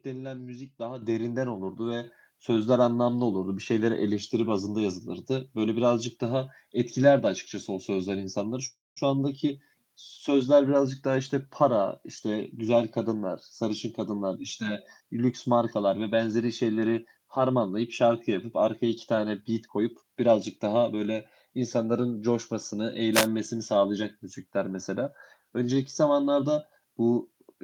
denilen müzik daha derinden olurdu ve sözler anlamlı olurdu. Bir şeyleri eleştiri bazında yazılırdı. Böyle birazcık daha etkilerdi açıkçası o sözler insanları. Şu andaki sözler birazcık daha işte para, işte güzel kadınlar, sarışın kadınlar, işte lüks markalar ve benzeri şeyleri harmanlayıp şarkı yapıp arkaya iki tane beat koyup birazcık daha böyle insanların coşmasını, eğlenmesini sağlayacak müzikler mesela. Önceki zamanlarda bu